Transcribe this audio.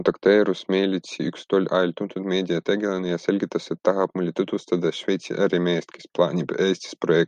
kontakteerus meilitsi üks tol ajal tuntud meediategelane ja selgitas, et tahab mulle tutvustada Šveitsi ärimeest, kes plaanib Eestis